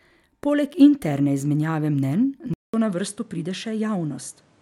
Poleg interne izmenjave mnenj nato na vrsto pride še javnost.